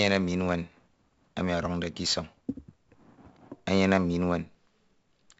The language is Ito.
enyene mm'inue emi ọduñde k'isọñ enyene mm'inuen